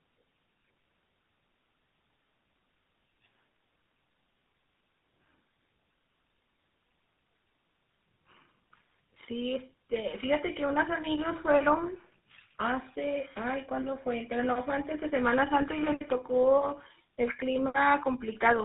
Sí, este, fíjate que unas amigos fueron hace, ay, ¿cuándo fue? Pero no fue antes de Semana Santa y les tocó el clima complicado,